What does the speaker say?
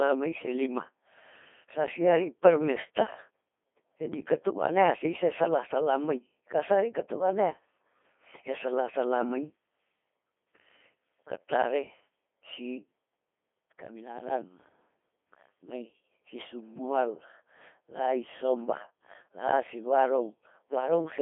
mei selima sasiari permesta jadi katu wanea sih se selah- salah mei ka sari katu wanea he selah- selah mei ketareh si kamilarang meih si sumual lai sombah lasiwarou- warou